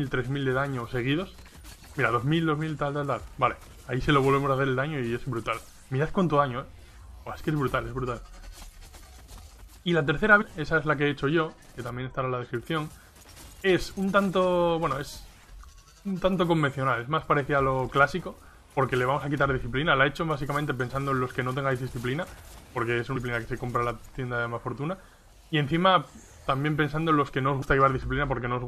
3000 de daño seguidos. Mira, 2000, 2000, tal, tal, tal. Vale, ahí se lo volvemos a hacer el daño y es brutal. Mirad cuánto daño, eh. es que es brutal, es brutal. Y la tercera build, esa es la que he hecho yo, que también estará en la descripción, es un tanto, bueno, es un tanto convencional, es más parecida a lo clásico, porque le vamos a quitar disciplina. La he hecho básicamente pensando en los que no tengáis disciplina, porque es una disciplina que se compra en la tienda de más fortuna. Y encima también pensando en los que no os gusta llevar disciplina porque no os